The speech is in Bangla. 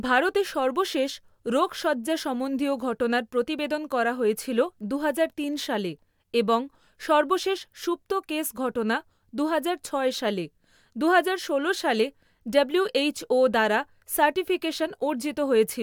ভারতে সর্বশেষ রোগশয্যাসম্বন্ধীয় ঘটনার প্রতিবেদন করা হয়েছিল দুহাজার তিন সালে, এবং সর্বশেষ সুপ্ত কেস ঘটনা দুহাজার ছয় সালে; দুহাজার ষোলো সালে ডাব্লিউএইচও দ্বারা সার্টিফিকেশন অর্জিত হয়েছিল।